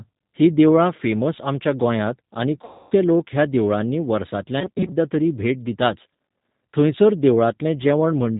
हीं देवळां फेमस आमच्या गोंयांत आनी खूबशे लोक ह्या देवळांनी वर्सांतल्यान एकदां तरी भेट दिताच. थंयसर देवळांतलें जेवण म्हणजे